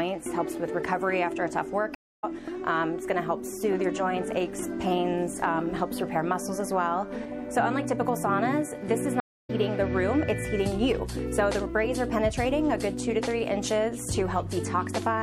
joints, helps with recovery after a tough workout. Um, it's gonna help soothe your joints, aches, pains, um, helps repair muscles as well. So unlike typical saunas, this is not heating the room, it's heating you. So the rays are penetrating a good two to three inches to help detoxify.